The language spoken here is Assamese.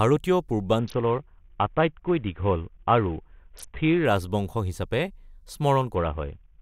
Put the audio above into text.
ভাৰতীয় পূৰ্বাঞ্চলৰ আটাইতকৈ দীঘল আৰু স্থিৰ ৰাজবংশ হিচাপে স্মৰণ কৰা হয়।